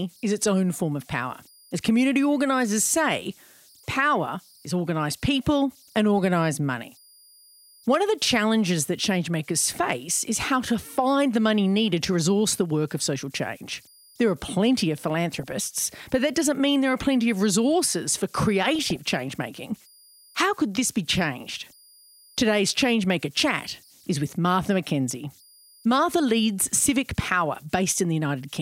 is its own form of power. As community organisers say, power is organised people and organised money. One of the challenges that changemakers face is how to find the money needed to resource the work of social change. There are plenty of philanthropists, but that doesn't mean there are plenty of resources for creative changemaking. How could this be changed? Today's Changemaker Chat is with Martha McKenzie. Martha leads Civic Power, based in the United